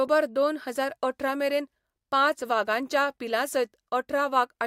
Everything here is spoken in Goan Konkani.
दोन हजार अठरा मेरेन पांच वागाच्यां पिलांसयत अठरा वाग